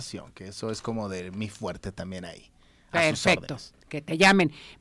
que eso es como de mi fuerte también ahí. Perfecto. Que te llamen.